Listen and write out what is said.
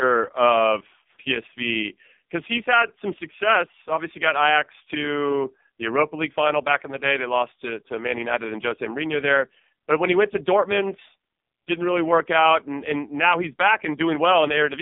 of PSV? Because he's had some success. Obviously got Ajax to the Europa League final back in the day. They lost to, to Man United and Jose Mourinho there. But when he went to Dortmund, didn't really work out. And, and now he's back and doing well in the